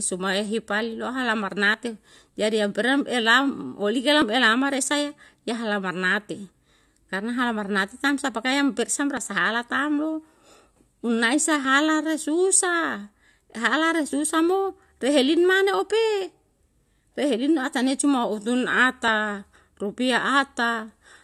sumaya hipali lou hala marnateo. jadi yam perem elam olike lam elama resaya ya hala marnate. karna hala marnate kan sapakayam samra sa hala ta'm. unae sa hala re susah, hala re susah mo tehelin mane ope, tehelin atane cuma utun ata, rupia ata